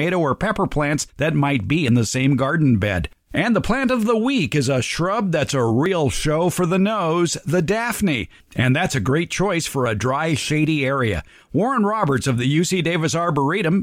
or pepper plants that might be in the same garden bed. And the plant of the week is a shrub that's a real show for the nose, the Daphne. And that's a great choice for a dry, shady area. Warren Roberts of the UC Davis Arboretum